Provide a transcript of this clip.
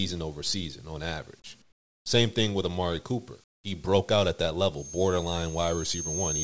season over season on average. Same thing with Amari Cooper. He broke out at that level, borderline wide receiver one. He's been a